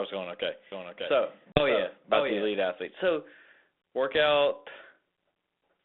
was going. Okay. So, oh yeah, about the elite athletes. So, workout